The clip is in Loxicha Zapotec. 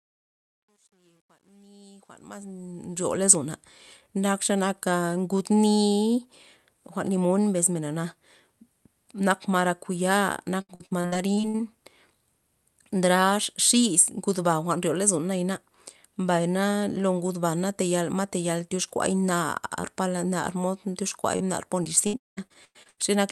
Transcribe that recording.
Ngud xlye jwa'n ni jwa'n mas nryo lozona nak xa nak ngud nii'y jwa'n limun mbes mena na, nak marakuya, nak ngud mandarin, ndrax, xi's ngud ba jwa'n nryo lozon naya na, mbay na lo ngud ba yatal ma tayal tyoxkua nar palad nar mod ndyoxkuay nar mod ndyoxkuay po nlirzyn mena xe nak